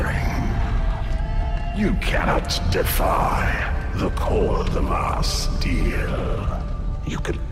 You cannot defy the call of the mass deal. You can